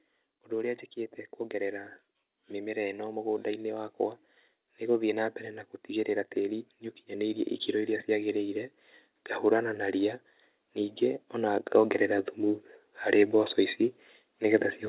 Ũndũ ũrĩa njĩkĩte kũongerera mĩmera ĩno mũgũnda-inĩ wakwa, nĩ gũthiĩ na mbere na gũtigĩrĩra tĩri nĩ ũkinyanĩirie ikĩro iria ciagĩrĩire, ngahũrana na ria, ningĩ ona ngongerera thumu harĩ mboco ici, nĩgeha